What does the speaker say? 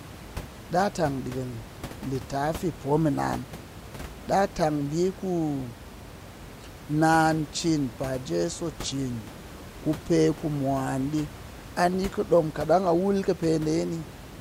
ɗaa tang ɗikɨn litafi poo mɨ naan, ɗaa tang ɓii ku naan cin, ku pa jeso cin, ku pe ku man ɗi an yi kɨ ɗom kat dang a wul kɨpeɗe ni